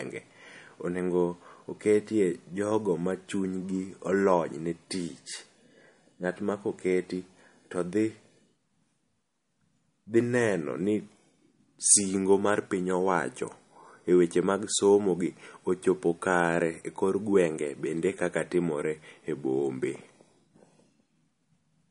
gwenge. Onego oketie Jogo ma chunygi olony ne tich. Ng'at ma koketi todhi dhi neno ni singo mag piny owacho eweche mag somo gi ochopo kare e kor gwenge bende kaka timore e bombe.